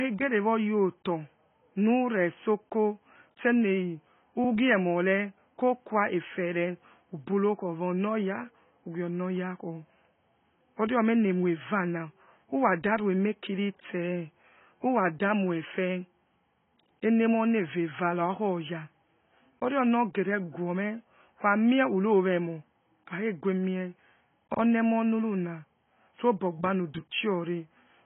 urakhegerewolyoto muretsoko stu giemore kokuwa efere burokho wa, onoya whogio kho ordore voniemoivang ohoradaruemekiristu uradamoife enemona eleva nokhoyaorinoghere gnome ukhamie urowenor ashegue mie onemonerys nobojbany dy tione.